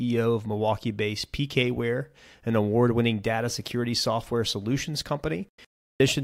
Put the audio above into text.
CEO of Milwaukee based PKWare, an award winning data security software solutions company. In addition,